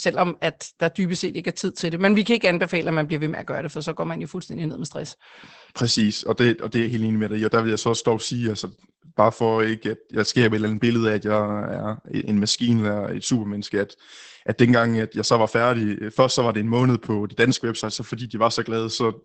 selvom at der dybest set ikke er tid til det. Men vi kan ikke anbefale, at man bliver ved med at gøre det, for så går man jo fuldstændig ned med stress. Præcis, og det, og det er jeg helt enig med dig og der vil jeg så stå og sige, altså, bare for ikke, at jeg skaber et eller andet billede af, at jeg er en maskine eller et supermenneske, at at dengang, at jeg så var færdig, øh, først så var det en måned på det danske website, så fordi de var så glade, så